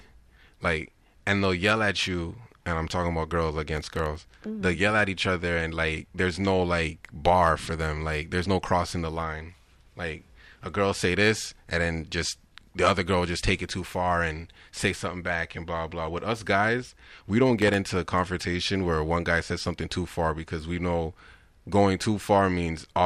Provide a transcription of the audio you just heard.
Like and they'll yell at you and I'm talking about girls against girls. Mm-hmm. They yell at each other and like there's no like bar for them. Like there's no crossing the line. Like a girl say this and then just the other girl just take it too far and say something back and blah blah. With us guys, we don't get into a confrontation where one guy says something too far because we know going too far means